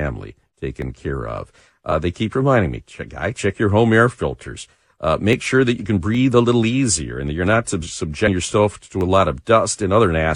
family taken care of. Uh, they keep reminding me, guy, check your home air filters. Uh, make sure that you can breathe a little easier and that you're not sub- subjecting yourself to a lot of dust and other